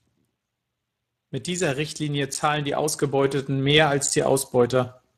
Mit dieser Richtlinie zahlen die Ausgebeuteten mehr als die Ausbeuter.